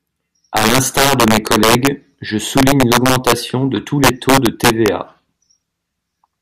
À l’instar de mes collègues, je souligne l’augmentation de tous les taux de TVA.